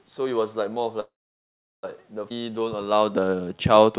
so it was like more of like the family don't allow the child to